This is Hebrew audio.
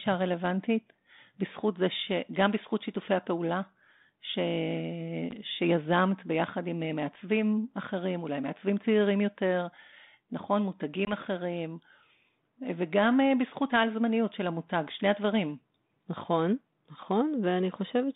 נשאר רלוונטית? בזכות זה ש... גם בזכות שיתופי הפעולה ש... שיזמת ביחד עם אה, מעצבים אחרים, אולי מעצבים צעירים יותר, נכון? מותגים אחרים, וגם אה, בזכות העל-זמניות של המותג, שני הדברים. נכון. נכון, ואני חושבת